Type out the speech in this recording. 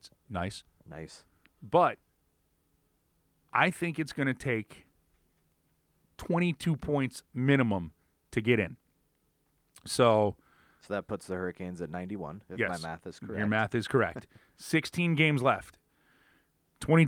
Nice. Nice. But I think it's going to take 22 points minimum to get in. So. So that puts the Hurricanes at 91, if yes, my math is correct. Your math is correct. 16 games left, 22